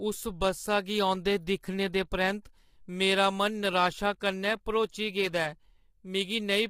उस बस्सा गी औंदे दिक्खने दे परैंत्त, मेरा मन नराशा कन्नै भरोची गेदा ऐ। मिगी नेईं